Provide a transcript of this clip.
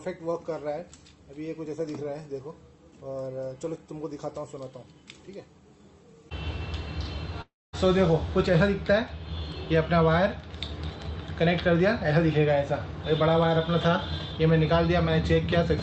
perfect work कर रहा है अभी ये कुछ ऐसा दिख रहा है देखो और चलो तुमको दिखाता हूँ सुनाता हूँ ठीक है सो so, देखो कुछ ऐसा दिखता है ये अपना वायर कनेक्ट कर दिया ऐसा दिखेगा ऐसा ये बड़ा वायर अपना था ये मैं निकाल दिया मैंने चेक किया